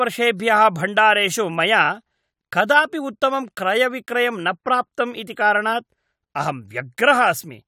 वर्षेभ्यः भण्डारेषु मया कदापि उत्तमं क्रयविक्रयं न प्राप्तम् इति कारणात् अहं व्यग्रः अस्मि,